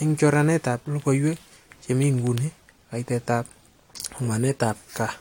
Eng choranetab logoiwek chemi nguni, kaitetab somanetab gaa